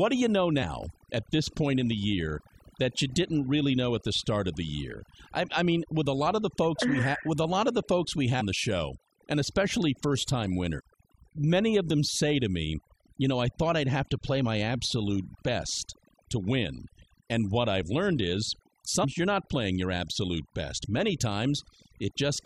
what do you know now at this point in the year that you didn't really know at the start of the year? I, I mean, with a lot of the folks we have, with a lot of the folks we have on the show, and especially first-time winners, many of them say to me, "You know, I thought I'd have to play my absolute best to win, and what I've learned is." Sometimes you're not playing your absolute best. Many times it just